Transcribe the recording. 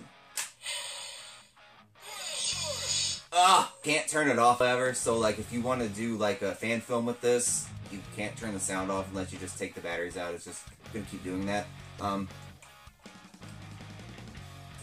Ah! Can't turn it off, however. So like if you want to do like a fan film with this, you can't turn the sound off unless you just take the batteries out. It's just gonna keep doing that. Um, to